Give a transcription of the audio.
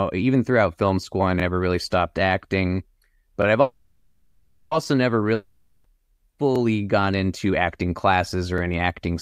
know, even throughout film school, I never really stopped acting, but I've also never really fully gone into acting classes or any acting